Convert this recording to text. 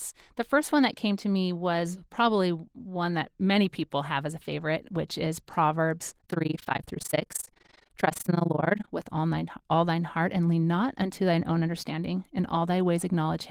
The first one that came to me was probably one that many people have as a favorite, which is Proverbs 3 5 through 6. Trust in the Lord with all thine, all thine heart and lean not unto thine own understanding. In all thy ways acknowledge